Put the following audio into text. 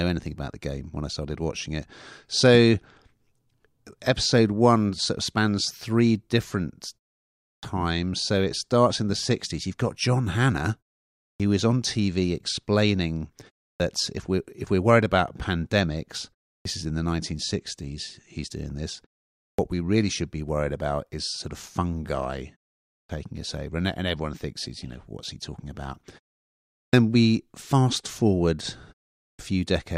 know anything about the game when I started watching it. So, episode one sort of spans three different times. So, it starts in the 60s. You've got John Hannah, who is on TV explaining that if we're, if we're worried about pandemics, this is in the 1960s, he's doing this what we really should be worried about is sort of fungi taking us over. And, and everyone thinks is, you know, what's he talking about? Then we fast forward few